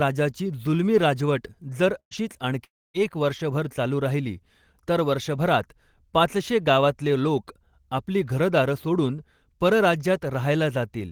राजाची जुलमी राजवट जर अशीच आणखी एक वर्षभर चालू राहिली, तर वर्षभरात पाचशे गावातले लोक आपली घरदारं सोडून परराज्यात रहायला जातील.